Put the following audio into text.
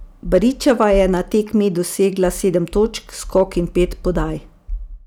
Barićeva je na tekmi dosegla sedem točk, skok in pet podaj.